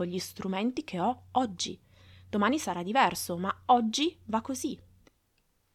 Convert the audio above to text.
gli strumenti che ho oggi. Domani sarà diverso, ma oggi va così.